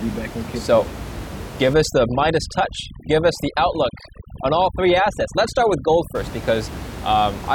be back on Kid. So give us the Midas touch, give us the outlook on all three assets. Let's start with gold first because um, I